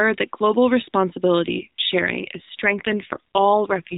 that global responsibility sharing is strengthened for all